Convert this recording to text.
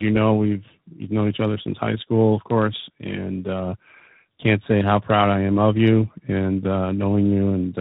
you know, we've we've known each other since high school, of course, and uh, can't say how proud I am of you and uh, knowing you. And